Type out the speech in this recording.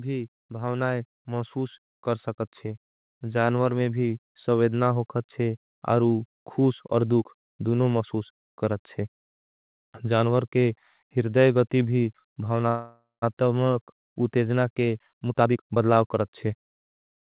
भी भावनाय मशूष कर सकते हैं, जानवर में भी सवेदना होकते हैं। आरु खूष और दूख दूनों मशूष करते हैं। जानवर के हिर्दय गति भी भावनात्तवनक उतेजना के मुताबिक बदलाव करते हैं।